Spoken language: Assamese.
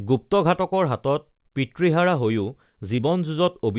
গুপ্তঘাতকৰ হাতত পিতৃহাৰা হৈও জীৱন যুঁজত